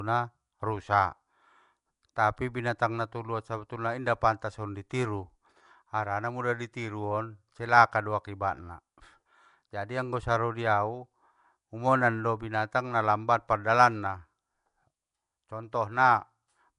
rusa, tapi binatang natolu on sabetulna inda pantas on i tiru! Harana mula itiru on celaka do akibatna!, jadi anggo saro diau, um onan do binatang na lambat pardalanna. Contohna